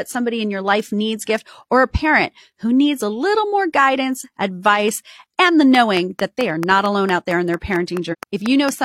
that somebody in your life needs gift or a parent who needs a little more guidance, advice, and the knowing that they are not alone out there in their parenting If you know